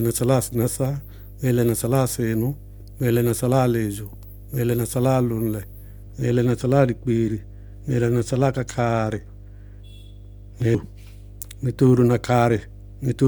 na saláa sɩnásá, ŋɩɩlɛ na saláa sɩɩnʋ, ŋɩɩlɛ na saláa lɩɩdzʋ, ŋɩɩlɛ na saláa lʋŋlɛ, ŋɩɩlɛ na saláa dikpeere, ŋɩɩlɛ na saláa kákaarɩ, ŋɩ-ŋɩtooro na kaarɩ, ŋɩtooro